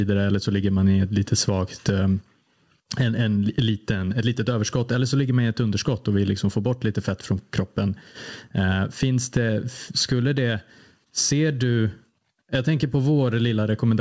vidare. Eller så ligger man i ett lite svagt eh, en, en liten, ett litet överskott eller så ligger man i ett underskott och vill liksom få bort lite fett från kroppen. Eh, finns det, skulle det, ser du, jag tänker på vår lilla rekommendation